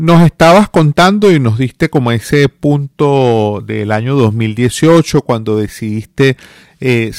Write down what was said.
Nos estabas contando y nos diste como ese punto del año 2018 cuando decidiste eh,